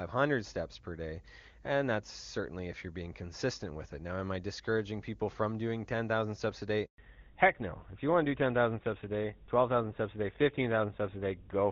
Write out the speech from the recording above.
steps per day, and that's certainly if you're being consistent with it. Now, am I discouraging people from doing 10,000 steps a day? Heck no. If you want to do 10,000 steps a day, 12,000 steps a day, 15,000 steps a day, go